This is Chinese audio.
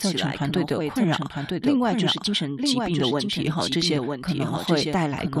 起来可能会造成团队的困扰。另外就是精神疾病的问题，哈，这些可